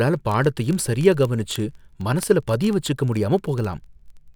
பாடத்தை சரியா கவனிச்சு மனசுல பதிய வெச்சுக்க முடியாம போகலாம்.